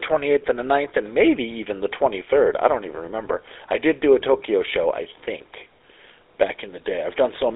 28th and the 9th, and maybe even the 23rd. I don't even remember. I did do a Tokyo show, I think, back in the day. I've done so